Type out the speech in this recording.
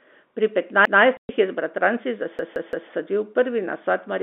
Pri petnajstih je z bratranci zasadil prvi nasad